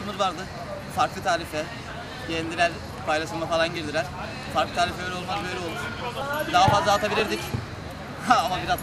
maçımız vardı. Farklı tarife. Yendiler, paylaşıma falan girdiler. Farklı tarife öyle olmaz, böyle olur. Daha fazla atabilirdik. Ama biz atmak